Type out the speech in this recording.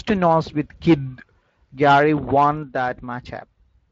nose-to-nose with Kidd, Gary won that matchup.